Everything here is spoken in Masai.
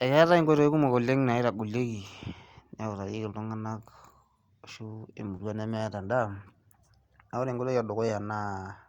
Eetai ingoitoi kumok naitagolieki neutarieki iltung'anak ashu emurua nemeeta en'daa, naa ore enkoitoi edukuya naa